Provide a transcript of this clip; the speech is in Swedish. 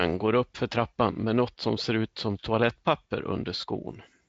går uppför trappan med nåt som ser ut som toalettpapper under skon.